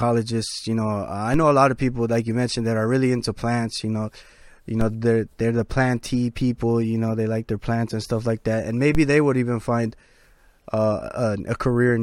ecologists, you know, I know a lot of people, like you mentioned, that are really into plants, you know, you know, they're they're the planty people, you know, they like their plants and stuff like that. And maybe they would even find uh, a, a, career in